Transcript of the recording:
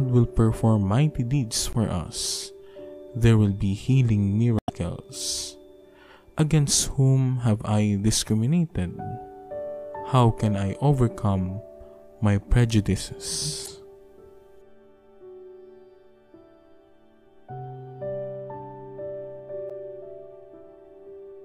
will perform mighty deeds for us. There will be healing miracles. Against whom have I discriminated? How can I overcome my prejudices?